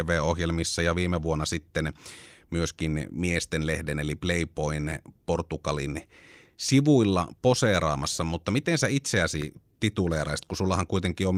TV-ohjelmissa ja viime vuonna sitten myöskin miesten lehden eli Playboyn Portugalin sivuilla poseeraamassa, mutta miten sä itseäsi tituleeraisit, kun sullahan kuitenkin on